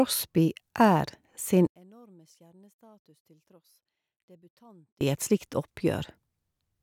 Crosby er - sin enorme stjernestatus til tross - debutant i et slikt oppgjør.